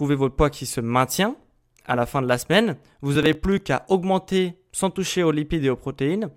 trouvé votre poids qui se maintient à la fin de la semaine, vous n'avez plus qu'à augmenter sans toucher aux lipides et aux protéines